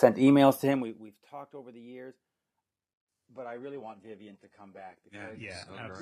sent emails to him, we, we've talked over the years but I really want Vivian to come back because yeah, yeah so